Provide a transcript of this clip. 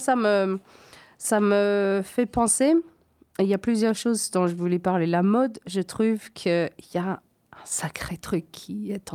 ça me, ça me fait penser. Il y a plusieurs choses dont je voulais parler. La mode, je trouve qu'il y a un sacré truc qui est